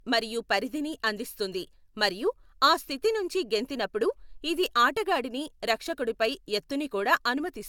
మరియు పరిధిని అందిస్తుంది, మరియు ఆ స్థితి నుంచి గెంతినప్పుడు ఇది ఆటగాడిని రక్షకుడుపై ఎత్తుని కూడా అనుమతిస్తుంది.